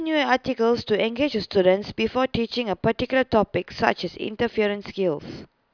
news articles to engage her students before teaching A particular topic such as interference skills